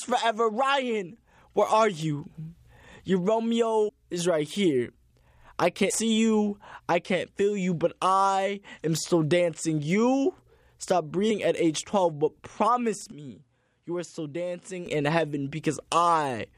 forever. Ryan, where are you? Your Romeo is right here. I can't see you, I can't feel you, but I am still dancing. You stop breathing at age 12, but promise me you are still dancing in heaven because I